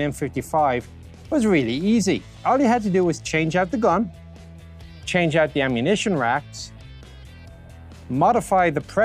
M55 was really easy. All you had to do was change out the gun, change out the ammunition racks, modify the